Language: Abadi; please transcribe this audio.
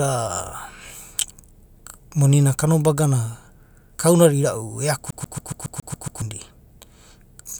monina kanobagana kaudada irau. e akunida